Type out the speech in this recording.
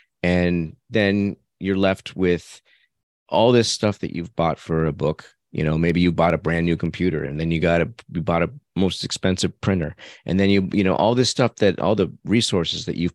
And then you're left with all this stuff that you've bought for a book. You know, maybe you bought a brand new computer and then you got a you bought a most expensive printer. And then you, you know, all this stuff that all the resources that you've